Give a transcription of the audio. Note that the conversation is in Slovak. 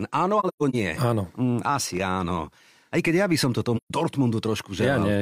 áno alebo nie? Áno. Mm, asi áno. Aj keď ja by som to tomu Dortmundu trošku želal. Ja nie,